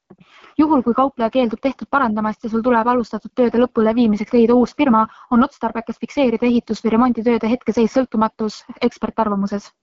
Juhul kui kaupleja keeldub tehtut parandamast ja Sul tuleb alustatud tööde lõpuleviimiseks leida uus firma, on otstarbekas fikseerida ehitus- või remonditööde hetkeseis sõltumatus ekspertarvamuses.